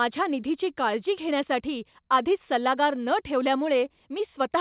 माझ्या निधीची काळजी घेण्यासाठी आधीच सल्लागार न ठेवल्यामुळे मी